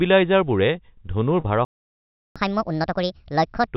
ষ্টেবিলাইজাৰবোৰে ধনুৰ ভাৰসাম্য উন্নত কৰি লক্ষ্য